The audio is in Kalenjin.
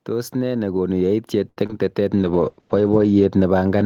tos ne nekonu yaityet eng tetet nebo boiboyet nebanganat